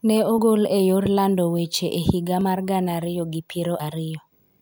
ne ogol e yor lando weche e higa mar gana ariyi gi piero ariyo.